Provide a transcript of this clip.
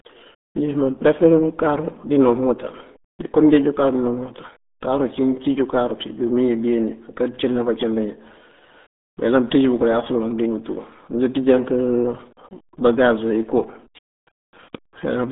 Injí mampëreferir ukarú díná umoota. Kom mëënjeej ukarú ná umoota, ukarú cí mëënţíj ukarú tí umiñi wí beenjí kapëcil ná bacënţ injí, manyëlan pëţíj bukal uyáas uloolan bëliŋ tú mëëndoon ţíjank bogas ná iko ayëlan